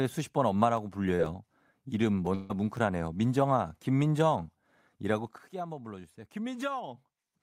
수십 번 엄마라고 불려요. 이름 뭔가 뭉클하네요. 민정아, 김민정이라고 크게 한번 불러주세요. 김민정